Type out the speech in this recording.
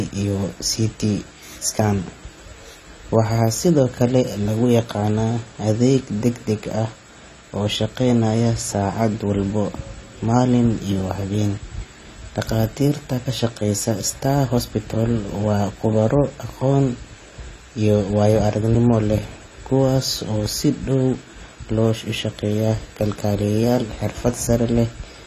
iyo CT scan. Waxaa sidoo kale lagu yaqaannaa adeeg degdeg ah oo shaqeynaya saacad walba, maalin iyo habeen. Dhakhaatiirta ka shaqeysa Star Hospital waa khubaro aqoon iyo waayo aragnimo leh, kuwaas oo si dhow ula shaqeeya kalkaaliyayaal xirfad sare leh.